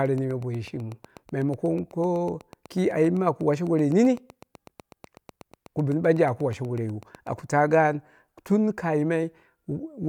kare niime boiyi shimin ko ki ayim mɨ aku washe gorei nini ku bɨn ɓanje waku washe goreiyu ta gaan tun ka yimai